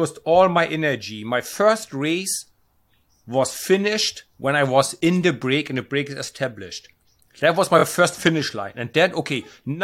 all my energy. My first race was finished when I was in the break and the break is established. That was my first finish line. And then, okay,